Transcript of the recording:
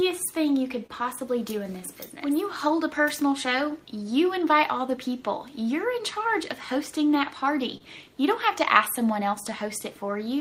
easiest thing you could possibly do in this business. When you hold a personal show, you invite all the people. You're in charge of hosting that party. You don't have to ask someone else to host it for you.